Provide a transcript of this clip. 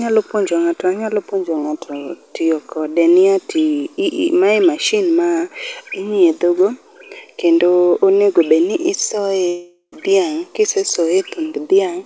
puonjo ng'ato anyalo puonjo ng'ato tiyo kode ni ati maye mashin ma inyiedhogo. Kendo onego obedni isoye dhiang, kisesoye e kind dhiang',